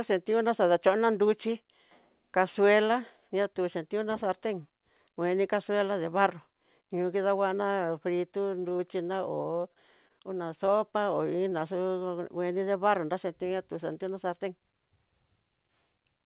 xhentiona xadachona, nruxhi casuela dixhuxentiuna salten, kueni casuela de barro, ihó kidanguana nruchí o una sopa ho ina su ngueni de barro nraxhetió naxatuna saltén.